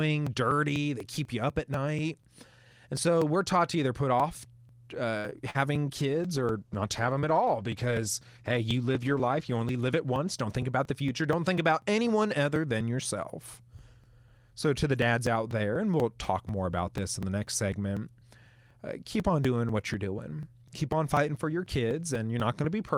dirty. They keep you up at night. And so we're taught to either put off uh, having kids or not to have them at all because, hey, you live your life. You only live it once. Don't think about the future. Don't think about anyone other than yourself. So, to the dads out there, and we'll talk more about this in the next segment, uh, keep on doing what you're doing. Keep on fighting for your kids, and you're not going to be perfect.